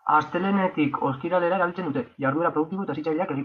Astelehenetik ostiralera erabiltzen dute, jarduera produktibo eta hezitzaileak